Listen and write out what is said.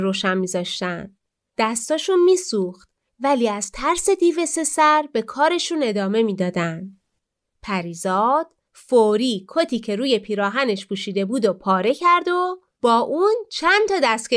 روشن میذاشتن. دستاشون میسوخت ولی از ترس دیو سر به کارشون ادامه میدادن. پریزاد فوری کتی که روی پیراهنش پوشیده بود و پاره کرد و با اون چند تا دستکش